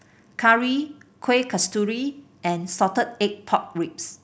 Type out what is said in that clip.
curry Kueh Kasturi and Salted Egg Pork Ribs